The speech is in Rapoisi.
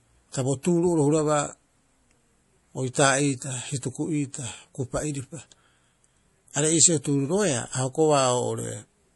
ta bo tuuru'oro hurabaa, oitaa'iita hituku'iita kupa'iripa, are iisio tuururoeaa a kobaa oo'ore